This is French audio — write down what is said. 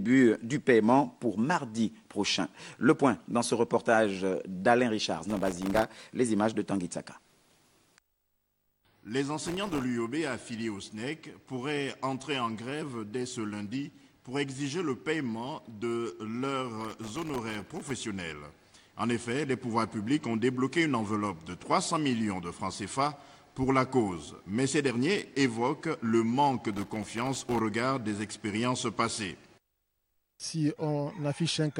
début du paiement pour mardi prochain. Le point dans ce reportage d'Alain Richard Nambazinga, les images de Tanguy les enseignants de l'UOB affiliés au SNEC pourraient entrer en grève dès ce lundi pour exiger le paiement de leurs honoraires professionnels. En effet, les pouvoirs publics ont débloqué une enveloppe de 300 millions de francs CFA pour la cause, mais ces derniers évoquent le manque de confiance au regard des expériences passées. Si on affiche un